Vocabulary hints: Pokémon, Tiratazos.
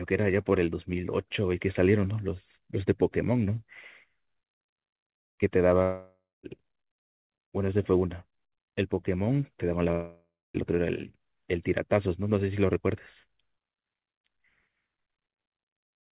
que era ya por el 2008 y que salieron, ¿no? Los, los de Pokémon, ¿no? Que te daban Bueno, ese fue una. El Pokémon, te daban la el otro era el, el tiratazos, ¿no? No sé si lo recuerdas.